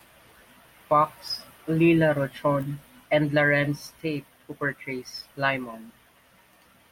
Fox, Lela Rochon, and Larenz Tate, who portrays Lymon.